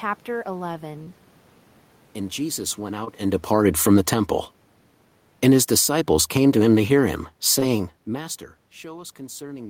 Chapter 11 And Jesus went out and departed from the temple. And his disciples came to him to hear him, saying, Master, show us concerning